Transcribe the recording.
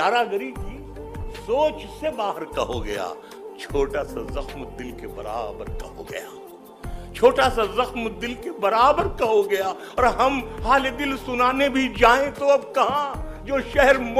चारागरी की सोच से बाहर का हो गया छोटा सा जख्म दिल के बराबर का हो गया छोटा सा जख्म दिल के बराबर का हो गया और हम हाल दिल सुनाने भी जाएं तो अब कहा जो शहर